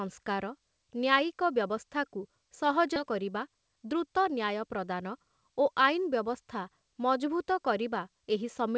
ସଂସ୍କାର, ନ୍ୟାୟିକ ବ୍ୟବସ୍ଥାକୁ ସହଜରେ କରିବା, ଦ୍ରୁତ ନ୍ୟାୟ ପ୍ରଦାନ ଓ ଆଇନ୍‌ ବ୍ୟବସ୍ଥା ମଜଭୁତ କରିବା ଏହି